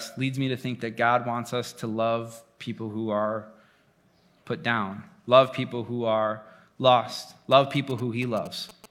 leads me to think that God wants us to love people who are put down, love people who are lost, love people who He loves.